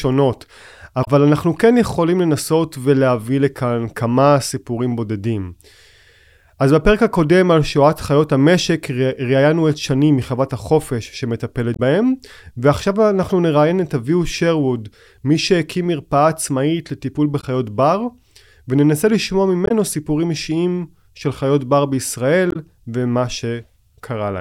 שונות, אבל אנחנו כן יכולים לנסות ולהביא לכאן כמה סיפורים בודדים. אז בפרק הקודם על שואת חיות המשק ראיינו את שני מחוות החופש שמטפלת בהם ועכשיו אנחנו נראיין את אביהו שרווד מי שהקים מרפאה עצמאית לטיפול בחיות בר וננסה לשמוע ממנו סיפורים אישיים של חיות בר בישראל ומה שקרה